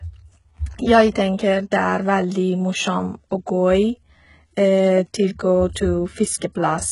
jeg tenker det er veldig morsom å gå i til gå to fiskeplasser.